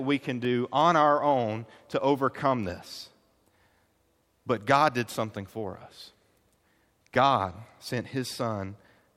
we can do on our own to overcome this. But God did something for us. God sent his son,